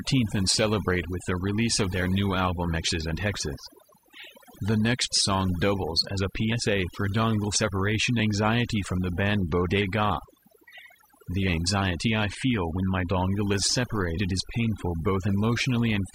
13th and celebrate with the release of their new album X's and Hexes. The next song doubles as a PSA for dongle separation anxiety from the band Bodega. The anxiety I feel when my dongle is separated is painful both emotionally and